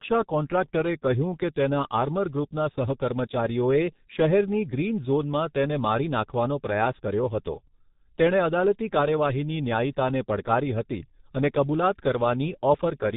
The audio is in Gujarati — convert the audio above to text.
કોન્ટ્રાક્ટરે કહ્યું કે તેના આર્મરગ્રુપના સહકર્મચારીઓએ શહેરની ગ્રીન ઝોનમાં તેને મારી નાખવાનો પ્રયાસ કર્યો હતો, તેણે અદાલતી કાર્યવાહીની ન્યાયીતાને પડકારી હતી અને કબુલાત કરવાની ઓફર કરી